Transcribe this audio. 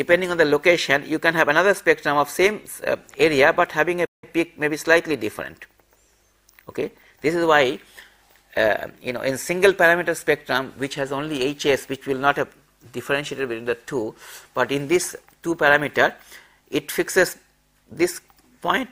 depending on the location you can have another spectrum of same uh, area but having a peak may be slightly different. Okay. This is why uh, you know in single parameter spectrum which has only HS which will not have differentiated between the two, but in this two parameter it fixes this point